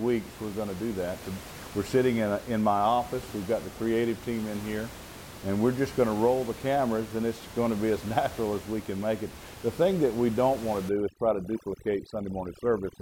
weeks, we're going to do that. We're sitting in, a, in my office, we've got the creative team in here. And we're just going to roll the cameras, and it's going to be as natural as we can make it. The thing that we don't want to do is try to duplicate Sunday morning service, and